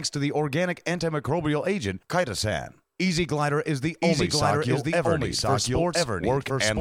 to the organic antimicrobial agent chitosan. Easy Glider is the only sock you'll ever need for sports, work, and